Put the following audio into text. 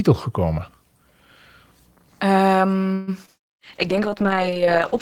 titel gekomen? Ehm, ik denk wat mij eh,